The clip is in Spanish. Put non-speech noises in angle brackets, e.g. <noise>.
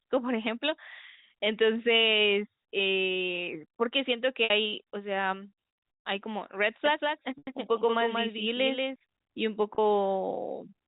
<laughs> por ejemplo. Entonces, eh, porque siento que hay, o sea hay como red flags <laughs> un poco más visibles y un poco,